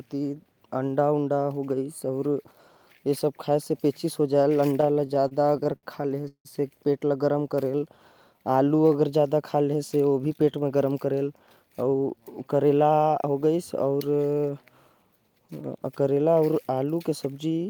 जाहि तो अंडा अउ आलू ज्यादा खाये। से पेट म गर्मी हो जायेल अउ कुछ कुछ मन ल तो पेचिसो हो जायेल। करेला अउ पपीता खाये से भी कबो कबार कब्ज़